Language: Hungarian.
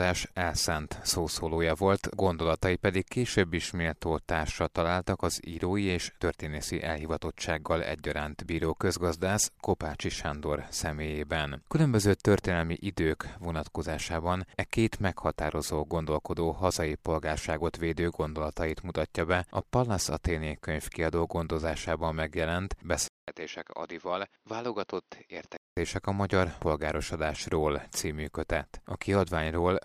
elszánt szószólója volt, gondolatai pedig később is méltó társra találtak az írói és történészi elhivatottsággal egyaránt bíró közgazdász Kopácsi Sándor személyében. Különböző történelmi idők vonatkozásában e két meghatározó gondolkodó hazai polgárságot védő gondolatait mutatja be a Pallas Athéné könyvkiadó gondozásában megjelent beszélgetések Adival válogatott értekezések a magyar polgárosodásról című működtet. A kiadványról